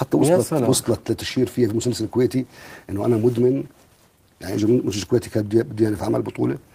حتى وصلت وصلت لتشهير فيها في مسلسل كويتي انه انا مدمن يعني مش كويتي كان بدي يعني في عمل بطوله